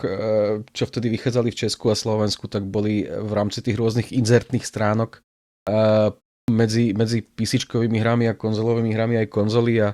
e, čo vtedy vychádzali v Česku a Slovensku, tak boli v rámci tých rôznych inzertných stránok e, medzi, medzi písičkovými hrami a konzolovými hrami aj konzoly a